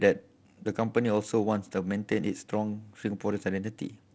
that the company also wants the maintain its strong Singaporean identity